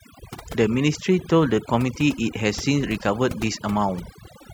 the ministry told the committee it has since recovered this amount